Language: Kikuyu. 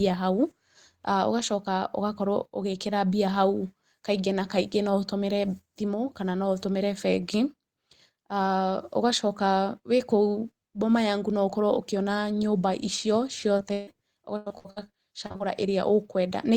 mbia hau. Ũgacoka ũgakorwo ugĩĩkĩra mbia hau kaingĩ na kaingĩ no ũtũmĩre thimũ, na no ũtũmĩre bengi. Ũgacoka wĩ kũu Boma Yangu no ũkorwo ũkĩona nyũmba icio ciothe ũgacoka ũgacagũra ĩrĩa ũkwenda